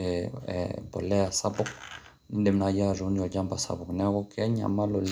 embolea esapuk .